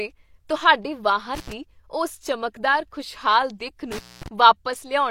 ਤੁਹਾਡੇ ਵਾਹਨ ਦੀ ਉਸ ਚਮਕਦਾਰ, ਖੁਸ਼ਹਾਲ ਦਿੱਖ ਨੂੰ ਵਾਪਸ ਲਿਆਉਣ